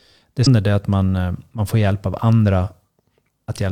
det händer är att man, eh, man får hjälp av andra att